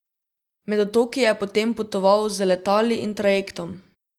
Med otoki je potem potoval z letali in trajektom.